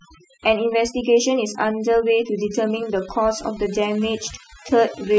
an investigation is under way to determine the cause of the damaged third